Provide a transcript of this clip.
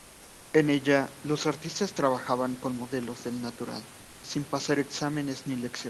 En ella, los artistas trabajaban con modelos del natural, sin pasar exámenes ni